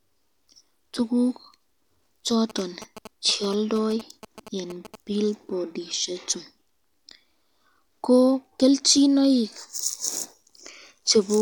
tukuk choton chealdae eng billboardishek chu ,ko kelchinoik chebo